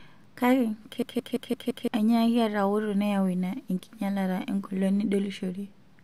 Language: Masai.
Kake, anyaaki atawoto neyau ina enkinyalata engolon nidolishore.